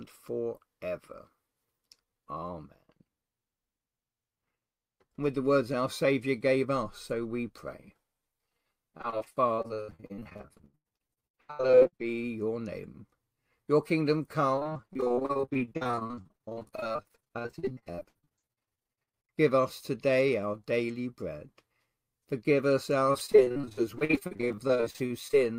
for ever. Amen with the words our Saviour gave us, so we pray. Our Father in heaven, hallowed be your name. Your kingdom come, your will be done on earth as in heaven. Give us today our daily bread. Forgive us our sins as we forgive those who sin